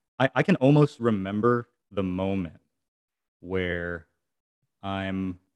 I, I can almost remember the moment where I'm,